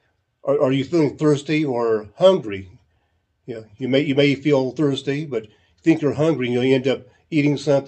are, are, you feeling thirsty or hungry? You know, you may you may feel thirsty, but think you're hungry, and you'll end up eating something